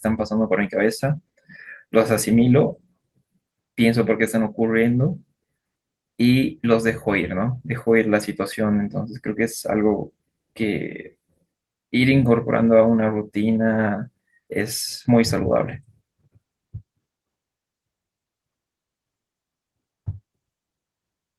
están pasando por mi cabeza, los asimilo, pienso por qué están ocurriendo y los dejo ir, ¿no? Dejo ir la situación, entonces creo que es algo que ir incorporando a una rutina es muy saludable.